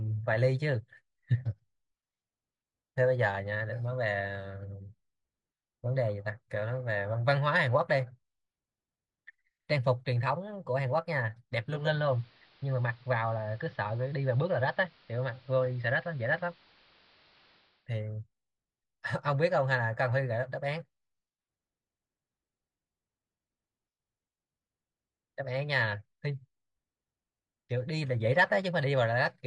vài ly chứ thế bây giờ nha để nói về vấn đề gì ta kiểu nói về văn, văn hóa Hàn Quốc đi trang phục truyền thống của Hàn Quốc nha đẹp lung linh luôn nhưng mà mặc vào là cứ sợ đi vài bước là rách á kiểu mặc vô đi sợ rách lắm dễ rách lắm thì ông biết không hay là cần phải gợi đáp án đáp án nha thì kiểu đi là dễ rách á chứ không phải đi vào là rách